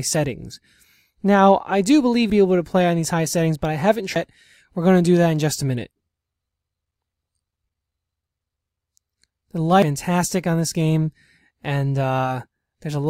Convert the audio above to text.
settings. Now, I do believe be able to play on these high settings, but I haven't tried yet. We're going to do that in just a minute. The lighting fantastic on this game, and uh, there's a